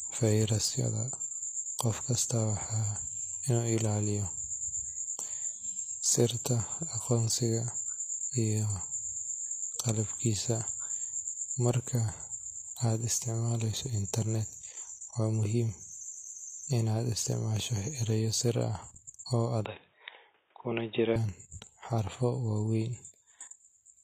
fayrasyada, qof kasta waa inuu ilaaliyo sirta akoonkiisa iyo qalabkiisa. Marka aad isticmaalayso internet, waxaa muhiim ah in aad isticmaasho erayo sir ah oo adag kuna jiraan xarfo waaweyn,